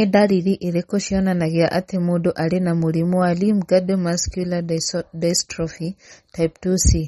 ndariri irĩkũ cionanagia atĩ mũndũ arĩ na mũrimũ wa Limb girdle muscular dystrophy, type 2C?